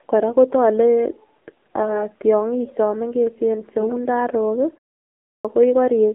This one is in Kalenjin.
koraa kotkle tyonkik chomengechen cheu ndarok kii koik korik